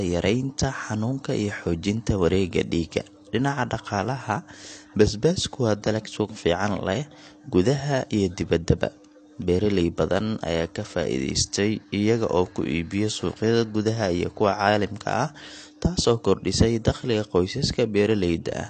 yareynta xanuunka iyo xoojinta wareegga dhiigga. Dhinaca dhaqaalaha, basbaasku waa dalag suuq fiican leh gudaha iyo dibaddaba. Beeraley badan ayaa ka faa’iidaystay iyaga oo ku iibiya suuqyada gudaha iyo kuwa caalamiga ah, taas oo kordhisay dakhliga qoysaska beeraleyda ah.